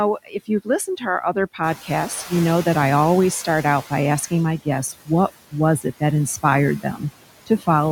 know, if you've listened to our other podcasts, you know that I always start out by asking my guests what was it that inspired them to follow